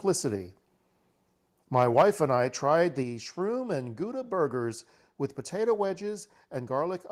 simplicity. My wife and I tried the shroom and gouda burgers with potato wedges and garlic